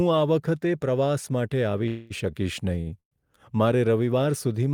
આ વખતે પ્રવાસ માટે આવી શકીશ નહીં. મારે રવિવાર સુધીમાં